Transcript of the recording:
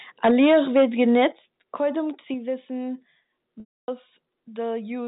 א לוח ווערט גענוצט קודם צו וויסן וואס די יאר-